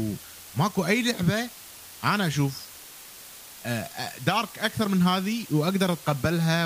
وماكو اي لعبه انا اشوف آه، آه، دارك اكثر من هذه واقدر اتقبلها